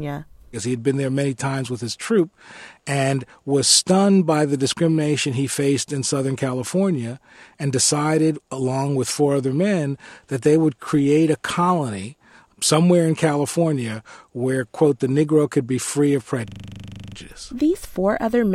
because he had been there many times with his troop and was stunned by the discrimination he faced in Southern California and decided, along with four other men, that they would create a colony somewhere in California where, quote, the Negro could be free of prejudice. These four other